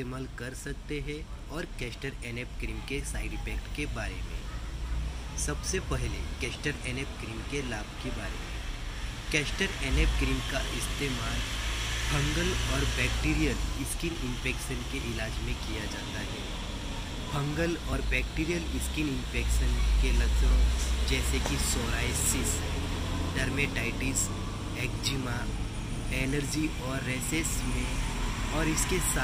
इस्तेमाल कर सकते हैं और कैस्टर एनेप क्रीम के साइड इफ़ेक्ट के बारे में सबसे पहले कैस्टर एनेप क्रीम के लाभ के बारे में कैस्टर एनेप क्रीम का इस्तेमाल फंगल और बैक्टीरियल स्किन इन्फेक्शन के इलाज में किया जाता है फंगल और बैक्टीरियल स्किन इन्फेक्शन के लक्षणों जैसे कि सोराइसिस डर्मेटाइटिस एक्जिमा एलर्जी और रेसेस में और इसके